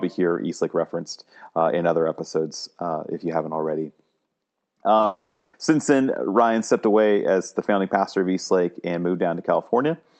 hear Eastlake referenced uh, in other episodes uh, if you haven't already. Um, since then, Ryan stepped away as the founding pastor of Eastlake and moved down to California,